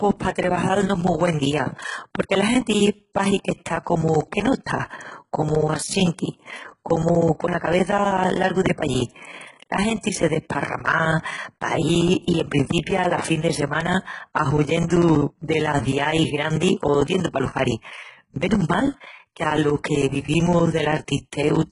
Pos pa trebajal no es mu güen día porque la genti pahi qu'está comu que no está, comu assenti, comu cona cabeça largu de pallí. La genti se desparramá paí i emprencipia la fin de semana ahuyendu delas ciais grandis o diendu palos baris. Menus mal que alos que vivimus del artisteu